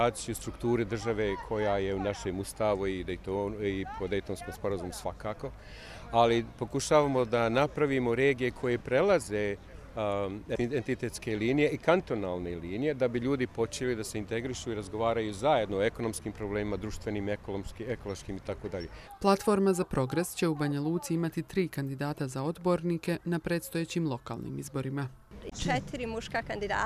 strukture države koja je u našem ustavu i po Dejtonskom sporozumu svakako, ali pokušavamo da napravimo regije koje prelaze Um, entitetske linije i kantonalne linije da bi ljudi počeli da se integrišu i razgovaraju zajedno o ekonomskim problemima, društvenim, ekološkim, ekološkim i tako dalje. Platforma za progres će u Banja Luci imati tri kandidata za odbornike na predstojećim lokalnim izborima četiri muška kandidata,